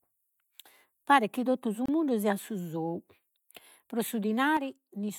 paret chi totu su mundu siat su sou. Pro su dinari